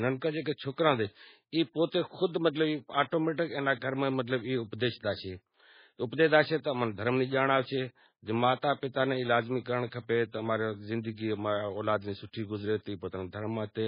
پڑے۔ ماتا پتا نیں ای لازمی کرنڑ کھپے کہ